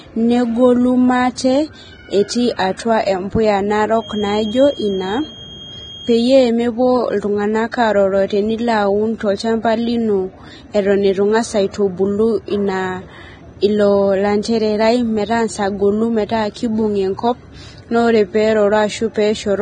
negolu maate etii atua empuya narok naijo ina peyie mepuo iltung'anak aroro tenilo aun tolchamba lino eton etu ing'as aitubulu ina ilo lanterarai metang'asa agolu metaa kibung enkop naa ore peroro ashu peshoroo